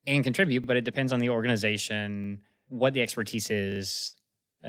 and contribute, but it depends on the organization, what the expertise is,